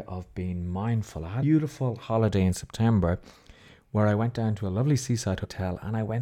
of being mindful. I had beautiful holiday in September where I went down to a lovely seaside hotel and I went